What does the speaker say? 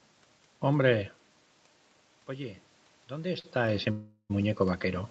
¡ Hombre! ¿ oye, dónde esta ese muñeco vaquero?